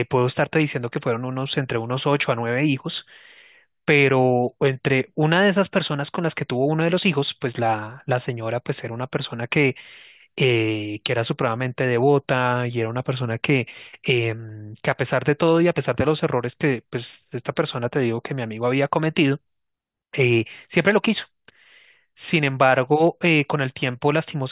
puedo estarte diciendo que fueron unos entre unos ocho a nueve hijos, pero entre una de esas personas con las que tuvo uno de los hijos, pues la, la señora pues era una persona que, eh, que era supremamente devota y era una persona que, em, que a pesar de todo y a pesar de los errores que pues esta persona te digo que mi amigo había cometido, eh, siempre lo quiso. Sin embargo, eh, con el tiempo, lastimosamente,